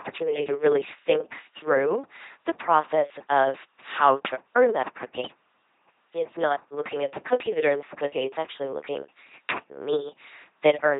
opportunity to really think through the process of how to earn that cookie. It's not looking at the cookie that earns the cookie, it's actually looking at me that earns